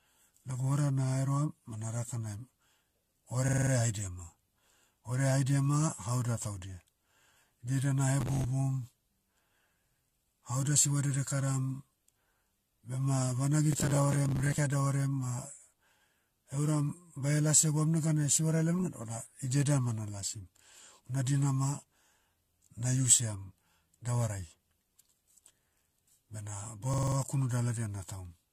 Lagu hora na heroam, ma naraka naim, orea haidia ma. Orea haidia ma, haoda taudia. Idiaida na hebouboum, haoda sivarada ekaram, bema vanagi tadavaream reke adavaream ma, euram, baie las egwam neganai sivarailaim na vada, idedia ma nalasim. Na dina ma, na iusiam, davarai, bena boga kunu daladia na tahum.